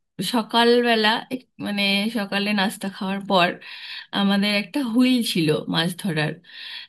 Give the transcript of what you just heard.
সকালবেলা এক- মানে সকালে নাস্তা খাওয়ার পর আমাদের একটা হুইল ছিল মাছ ধরার